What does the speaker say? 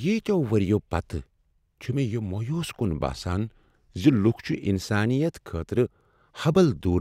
ییتیو ؤرۍیَو پتہٕ ، چھٗ مے٘ یہٕ مویوٗس کُن باسان ز لُکھ چھ انسانیت خٲطرٕ ہبل